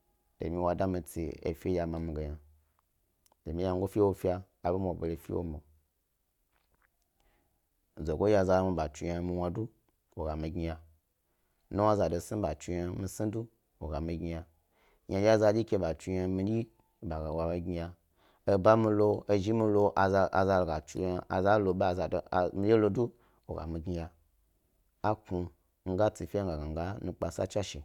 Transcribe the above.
domin wa da mi tsi efe ndye a ma mi ge yna domin wyegofe ndye fe abo mwabare fe ewo niyi lo zogo ndye azawnu ba tsugna mi wnu do wo ga mi gnaya, nuwna ndye a zawnu ba tsugna mi wnu do wo ga mi gnaya, nuwna ndye a zado sni ba tsu yna mi sni do wo ga mi gnaya, yanadyi ndye azado dyi ba tsu yna mi dyi do wo ga mi gnaya, aba mi lo ezhi milo, a za aza ga tsu yna, midye lo do wo ga mi gnaya, aknu ndye ga tsi efe hna ngna miga nukpe sa tswash.